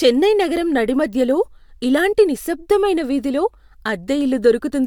చెన్నై నగరం నడిమధ్యలో ఇలాంటి నిశ్శబ్దమైన వీధిలో అద్దె ఇల్లు దొరుకుతుందని